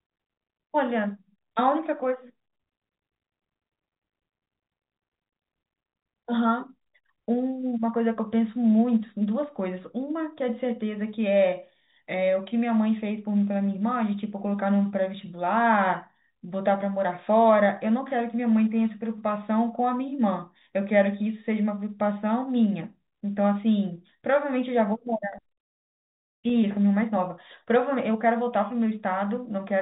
Olha, a única coisa. Aham. Um- Uma coisa que eu penso muito, duas coisas. Uma que é de certeza que é, é, o que minha mãe fez por mim, pela minha irmã, de tipo colocar num pré-vestibular, botar para morar fora. Eu não quero que minha mãe tenha essa preocupação com a minha irmã. Eu quero que isso seja uma preocupação minha. Então, assim, provavelmente eu já vou morar. Isso, com a minha irmã mais nova. Provavelmente eu quero voltar para o meu estado, não